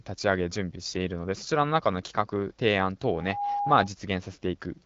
立ち上げ準備しているので、そちらの中の企画、提案等をね、まあ実現させていく